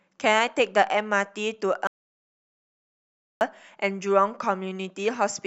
can I take the M R T to and Jurong Community Hospital